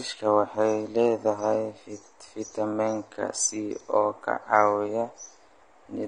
waxay leedahay fiitamiinka C oo ka caawiya